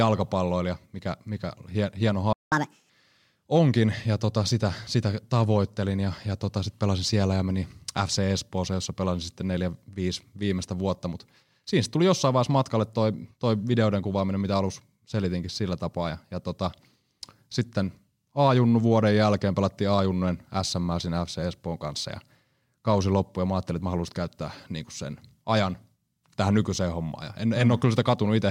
mikä, mikä hieno haave – onkin, ja tota, sitä, sitä tavoittelin, ja, ja tota, sitten pelasin siellä ja meni FC Espoossa, jossa pelasin sitten neljä, viisi viimeistä vuotta, mutta siinä tuli jossain vaiheessa matkalle toi, toi videoiden kuvaaminen, mitä alus selitinkin sillä tapaa, ja, ja tota, sitten A-junnu vuoden jälkeen pelattiin A-junnujen SM siinä FC Espoon kanssa, ja kausi loppui, ja mä ajattelin, että mä haluaisin käyttää niin sen ajan tähän nykyiseen hommaan, ja en, en ole kyllä sitä katunut itse